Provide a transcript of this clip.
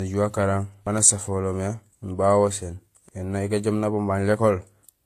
naju akarang waan asaféhulomé imbi awoséén éni gajoom nabambaañ lékool,